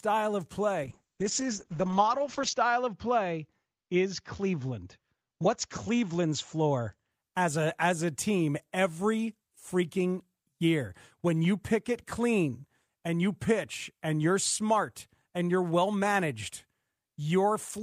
style of play. This is the model for style of play is Cleveland. What's Cleveland's floor as a as a team every freaking year. When you pick it clean and you pitch and you're smart and you're well managed, your